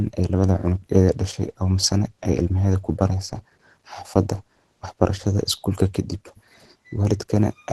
in hoyadooda aay wax bareyso